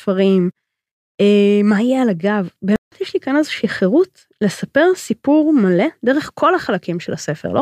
הספרים, אה, מה יהיה על הגב. באמת יש לי כאן איזושהי חירות לספר סיפור מלא דרך כל החלקים של הספר, לא